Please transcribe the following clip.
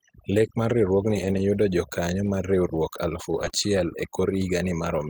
lek mar riwruogni en yudo jokanyo mar riwruok alufuachiel e kor higa ni mar